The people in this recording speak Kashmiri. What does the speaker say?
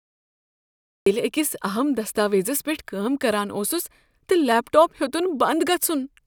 پھٹۍ ییٚلہ أکس اہم دستاویزس پیٹھ کٲم کران اوسس تہٕ لیپ ٹاپ ہیوٚتُن بند گژھُن۔